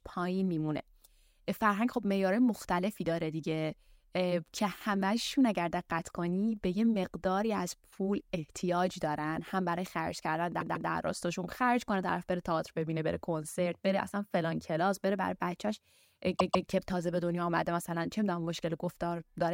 پایین میمونه فرهنگ خب میاره مختلفی داره دیگه که همشون اگر دقت کنی به یه مقداری از پول احتیاج دارن هم برای خرج کردن در راستاشون خرج کنه طرف بره تئاتر ببینه بره کنسرت بره اصلا فلان کلاس بره بر بچهش که تازه به دنیا آمده مثلا چه میدونم مشکل گفتار داره